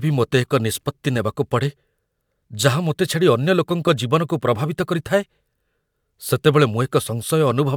ବି ମୋତେ ଏକ ନିଷ୍ପତ୍ତି ନେବାକୁ ପଡ଼େ, ଯାହା ମୋତେ ଛାଡ଼ି ଅନ୍ୟ ଲୋକଙ୍କ ଜୀବନକୁ ପ୍ରଭାବିତ କରିଥାଏ, ସେତେବେଳେ ମୁଁ ଏକ ସଂଶୟ ଅନୁଭବ